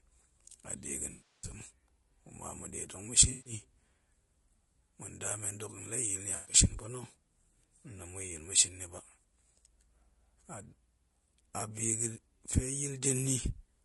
a dega̱ sem kuma ma̱ɗe tong ma̱shin niy, manda men dok ɗin la ya̱a̱l niak ga̱shin pa̱na̱, ɗin tong ma̱ ya̱a̱l ma̱shin ni ba, a. a, bi ga̱fe yil da̱ nni,